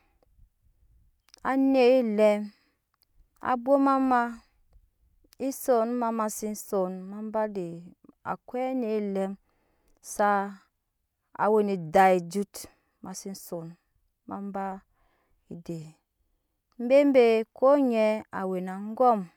anet elem abwoma ma eson ma mase son ma ba ede aka anet elem saa we ne edak eju akai anet elɛm saa we ne edak eju ma se sonma ba de bebe konyi awe naangom